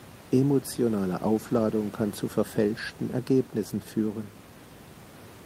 Emotionale Aufladung kann zu verfälschten Ergebnissen führen.